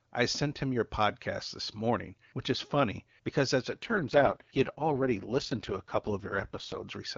I sent him your podcast this morning, which is funny because as it turns out, he had already listened to a couple of your episodes